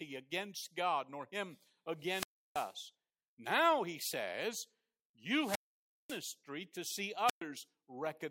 against God, nor Him us. Now, he says, you ministry to see others